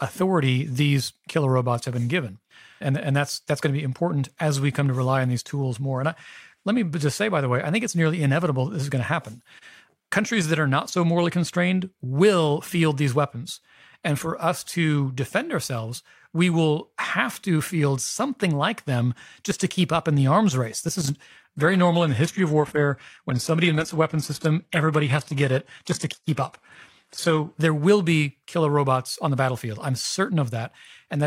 authority these killer robots have been given. And, and that's, that's going to be important as we come to rely on these tools more. And I, let me just say, by the way, I think it's nearly inevitable that this is going to happen countries that are not so morally constrained will field these weapons. And for us to defend ourselves, we will have to field something like them just to keep up in the arms race. This is very normal in the history of warfare. When somebody invents a weapon system, everybody has to get it just to keep up. So there will be killer robots on the battlefield. I'm certain of that. And that